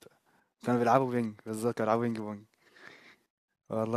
كانوا بيلعبوا بينج بالظبط كانوا بيلعبوا بينج بونج والله